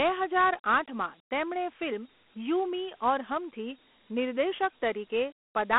હજાર આઠમાં તેમણે ફિલ્મ 'યૂ મી ઔર હમ'થી નિર્દેશક તરીકે